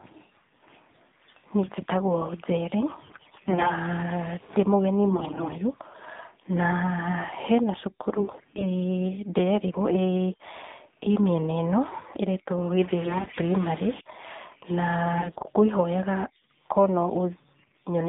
Niĩ njĩtagwo Njeri na ndĩmũgeni mwena ũyũ na hena cukuru ĩĩ ndĩrerĩrwo ĩĩ ĩmĩena ĩno ĩretwo Gĩthĩga Primary na ngũkũĩhoyaga korwo no ũnyonererie